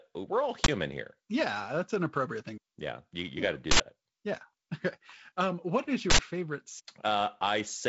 we're all human here. Yeah, that's an appropriate thing. Yeah, you, you yeah. gotta do that. Yeah. Okay. Um, what is your favorite? Uh, I say